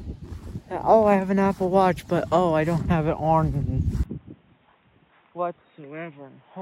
oh, I have an Apple Watch, but oh, I don't have it on whatsoever.